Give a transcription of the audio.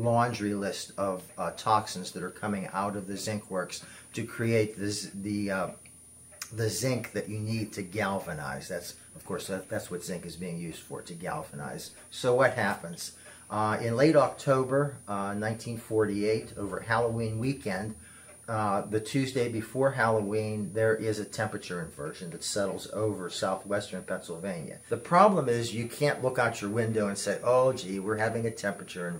laundry list of uh, toxins that are coming out of the zinc works to create this, the uh, the zinc that you need to galvanize. That's of course that, that's what zinc is being used for to galvanize. So what happens uh, in late October 1948 uh, over Halloween weekend? Uh, the Tuesday before Halloween, there is a temperature inversion that settles over southwestern Pennsylvania. The problem is you can't look out your window and say, oh, gee, we're having a temperature